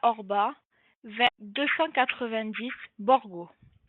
Orba, vingt, deux cent quatre-vingt-dix, Borgo